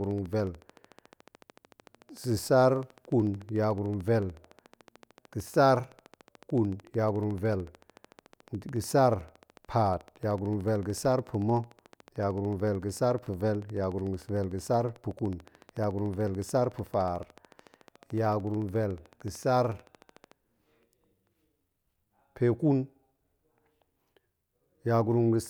Yagurum vel ga̱ sar ƙun-yagurum vel ga̱ sar ƙun yagurum vel ga̱ sar paat, yagurum vel ga̱ sar pa̱ma̱ yagurum vel ga̱ sar pa̱vel, yagurum vel ga̱ sar pa̱ƙun, yagurum vel ga̱ sar pa̱faar, yagurum vel ga̱ sar pe ƙun, yagurum ga̱ sa